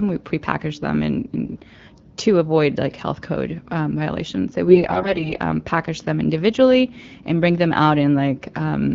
them. We prepackage them in, in to avoid like health code um, violations. So we already um, package them individually and bring them out in like um,